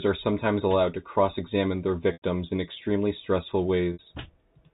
are sometimes allowed to cross examine their victims in extremely stressful ways.